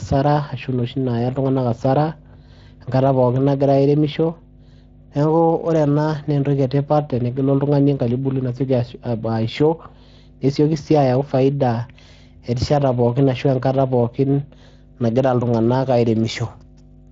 hasara ashu inoshi naaya iltung'anak hasara enkata pookin nagira airemisho. Neeku ore ena nee entoki e tipat tenegelu oltung'ani enkaitubului nasioki aisho, nesioki sii ayau faida erishata pookin ashu enkata pookin nagira iltung'anak airemisho.